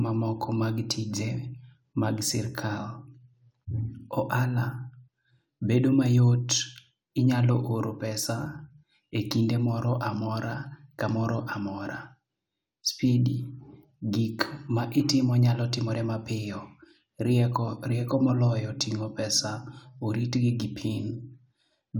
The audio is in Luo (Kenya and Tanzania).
mamoko mag tije mag sirkal. Ohala bedo mayot, inyalo oro pesa e kinde moro amora kamoro amora. Spidi, gik ma itimo nyalo timore mapiyo rieko moloyo ting'o pesa, oritgi gi PIN.